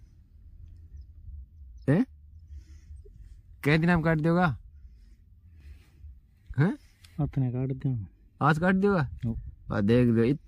कह दिन हम काट दोगा अपने काट दो आज काट दोगा देख दो इतना